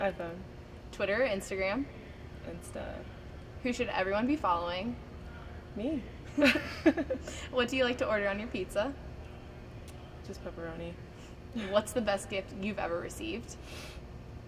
iPhone. Twitter or Instagram? Insta. Who should everyone be following? Me. what do you like to order on your pizza? Just pepperoni. What's the best gift you've ever received?